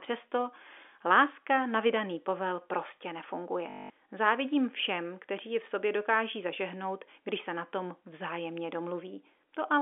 přesto Láska na vydaný povel prostě nefunguje. Závidím všem, kteří je v sobě dokáží zažehnout, když se na tom vzájemně domluví. To